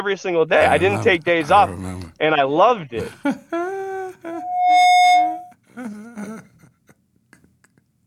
every single day. I, I didn't take days I off remember. and I loved it.